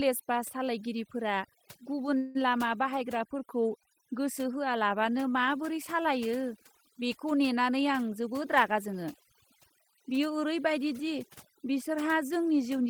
बास सालायगिरिफोरा गुबुन लामा बाहायग्राफोरखौ गोसो होआलाबानो माबोरै सालायो बेखौ नैनानै आं जोबोद रागा जोङो। बियो ओरैबादि दि बिसोरहा जोंनि जिउनि